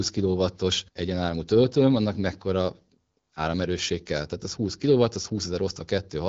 kw egyenáramú töltőm, annak mekkora áramerősség kell. Tehát az 20 kW, az 20 ezer osztva